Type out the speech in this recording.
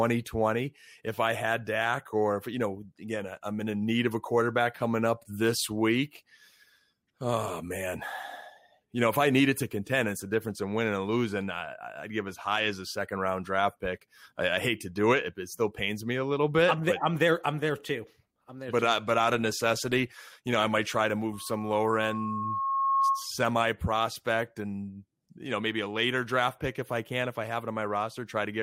2020. If I had Dak, or if you know, again, I'm in a need of a quarterback coming up this week. Oh man, you know, if I needed to contend, it's the difference in winning and losing. I, would give as high as a second round draft pick. I, I hate to do it; it, it still pains me a little bit. I'm, I'm there. I'm there too. I'm there. But but out of necessity, you know, I might try to move some lower end semi prospect and you know maybe a later draft pick if I can, if I have it on my roster. Try to get